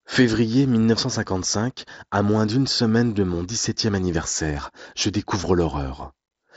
Février 1955, à moins d'une semaine de mon 17e anniversaire, je découvre l'horreur.